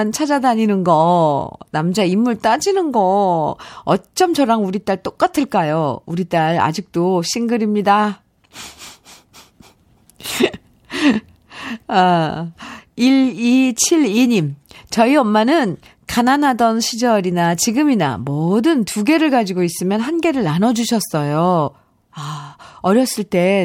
찾아다니는 거, 남자 인물 따지는 거, 어쩜 저랑 우리 딸 똑같을까요? 우리 딸 아직도 싱글입니다. 아, 1272님, 저희 엄마는 가난하던 시절이나 지금이나 모든 두 개를 가지고 있으면 한 개를 나눠주셨어요. 아, 어렸을 땐